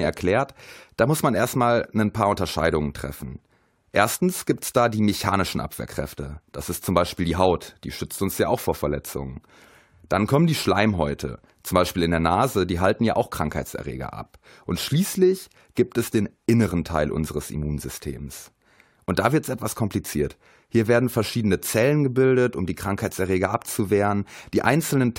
erklärt, da muss man erstmal ein paar Unterscheidungen treffen. Erstens gibt es da die mechanischen Abwehrkräfte. Das ist zum Beispiel die Haut, die schützt uns ja auch vor Verletzungen. Dann kommen die Schleimhäute, zum Beispiel in der Nase, die halten ja auch Krankheitserreger ab. Und schließlich gibt es den inneren Teil unseres Immunsystems. Und da wird es etwas kompliziert. Hier werden verschiedene Zellen gebildet, um die Krankheitserreger abzuwehren. Die einzelnen